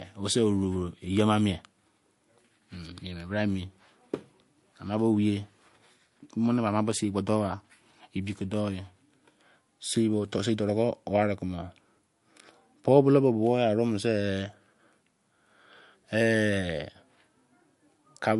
mai mie, ame omye, sei teps dongha, elm lee don sei tee o ware kumo, pu bulu tea gbo